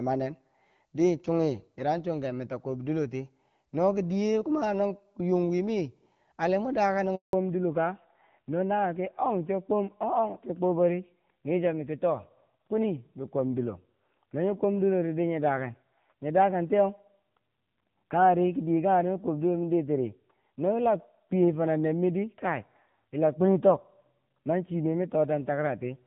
manin dichunghi yira chungen mita kwobdiloti noki diye kuma nong nyung wiimi ale mwin daken neu kwomdiloka? no nawiyeu ki ong cho kwom oh- ong chi kwobori min yicho miki to kwini be kwomdilo no nye kwomdiloridi nye da ken nye dakengtiyeu kangheri dekangheri bi kwob dilo ma di tiri no yila tweyefo na nermirdi kai yila kwini tok min chinuwei min toteng takarati